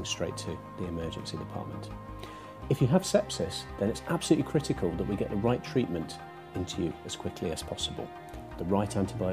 straight to the emergency department. If you have sepsis, then it's absolutely critical that we get the right treatment to you as quickly as possible. The right antibiotic